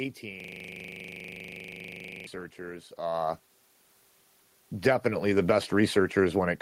team researchers. Uh, definitely the best researchers when it